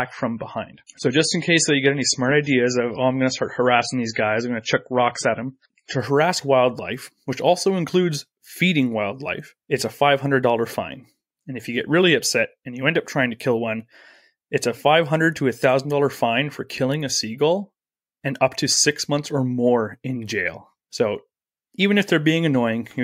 from behind. So just in case that you get any smart ideas of, oh, I'm going to start harassing these guys, I'm going to chuck rocks at them to harass wildlife, which also includes feeding wildlife, it's a $500 fine. And if you get really upset and you end up trying to kill one, it's a $500 to $1,000 fine for killing a seagull and up to six months or more in jail. So even if they're being annoying, even